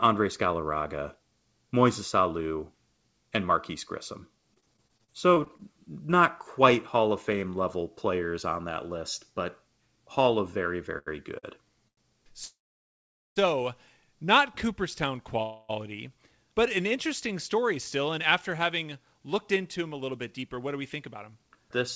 Andres Galarraga, Moises Alou, and Marquis Grissom. So, not quite Hall of Fame level players on that list, but Hall of very, very good. So, not Cooperstown quality, but an interesting story still. And after having looked into him a little bit deeper, what do we think about him? This